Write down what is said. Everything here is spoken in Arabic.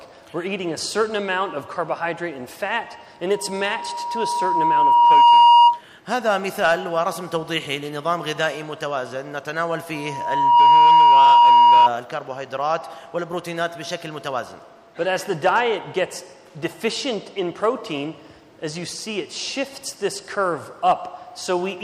We're eating a certain amount of carbohydrate and fat and it's matched to a certain amount of protein. هذا مثال ورسم توضيحي لنظام غذائي متوازن نتناول فيه الدهون والكربوهيدرات والبروتينات بشكل متوازن. But as the diet gets deficient in protein, as you see, it shifts this curve up. So we